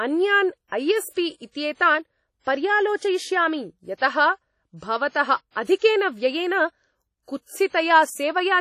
अन्यान् ऐ.एस्.पी. इत्येतान् पर्यालोचयिष्यामि यतः भवतः अधिकेन व्ययेन, कुत्सितया सेवया